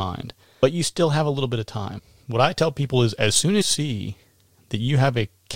mind. But you still have a little bit of time. What I tell people is as soon see that you have a